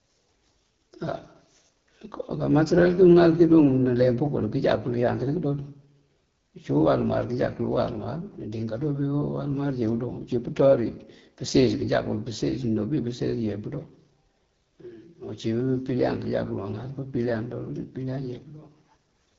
Á amateriyel kí mëëŋal kí nándo nëëleempikël këënjákul yankërin kël. uncí uwárëmúwar, këënjákul uwárëmúwar, udíŋaţu uwárëmúwar cíduŋ. Uncí pëënţúwári, pëëcez káanjákul pëëcez unk dí pëëcez jámbúndo. ací pëpiliyaŋ këënjákul má ŋal pëpiliyaŋ.